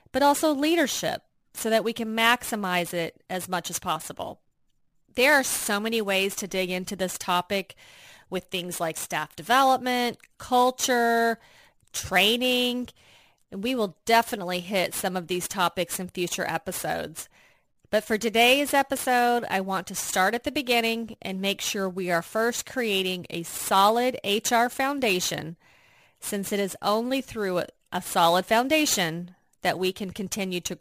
but also leadership so that we can maximize it as much as possible. There are so many ways to dig into this topic with things like staff development, culture, training, we will definitely hit some of these topics in future episodes. But for today's episode, I want to start at the beginning and make sure we are first creating a solid HR foundation, since it is only through a, solid foundation that we can continue to